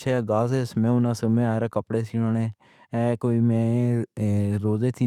اُس ویلے کپڑے سلوانے کوں وی روزانہ تن